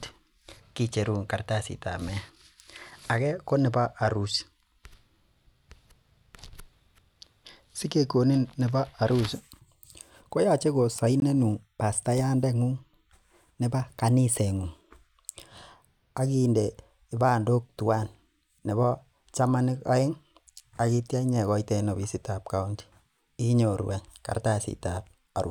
Kicherun kartasitab meet. Age ko nebo arusi. Sikekonin nebo arusi koyoche kosainenun pastayandengung neba kanisengung ak inde kipandok tuwan, nebo chamanik aeng akitya inyekoite en ofisitab kaonti, inyoru any kartasitab